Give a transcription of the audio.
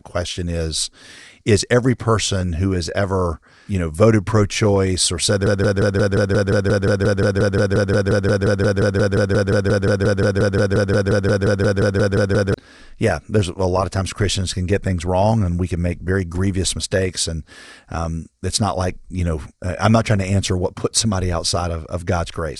question is is every person who has ever, you know, voted pro-choice or said they yeah, there's a lot of times Christians can get things wrong and we can make very grievous mistakes. And um, it's not like, you know, uh, I'm not trying to answer what puts somebody outside of, of God's grace.